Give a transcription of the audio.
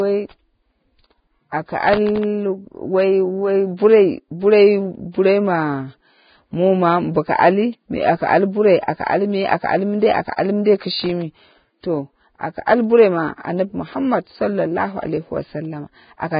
woi aka all woi- oi buroi, buroi buroi ma mu mamu. Bo ko ali me al buroi a alme aka almindei, aka al mindei kishimi. To aka al buroi ma annabi muhammad sallahu alaihu wa sallama a ka